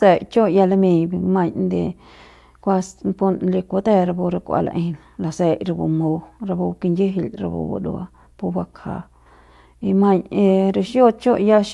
chu' ya limiñ maiñ de kuas pun li kute rapu kua laei lasei re bumu rapu kingijil rapu burua pu bakja y maiñ y re xut chu ya